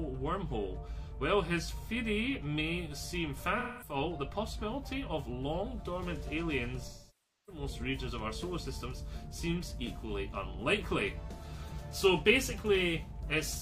wormhole. While his theory may seem fanciful, the possibility of long dormant aliens outermost regions of our solar systems seems equally unlikely. So basically, it's